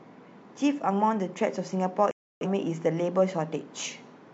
chief among the threats to Singapore's economy is the labour shortage